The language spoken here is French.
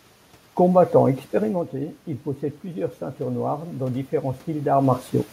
Combattant expérimenté, il possède plusieurs ceintures noires dans différents styles d'arts martiaux.